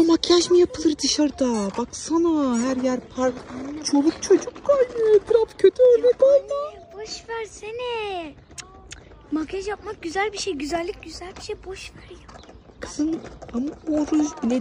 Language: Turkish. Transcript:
makyaj mı yapılır dışarıda? Baksana her yer park. Çoluk çocuk kaydı. Etraf kötü örnek oldu. Boş versene. Makyaj yapmak güzel bir şey. Güzellik güzel bir şey. Boş ver ya. Kızım ama o ruj bile